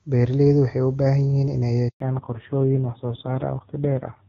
Beeraleydu waxay u baahan yihiin inay yeeshaan qorshooyin wax-soo-saar waqti dheer ah.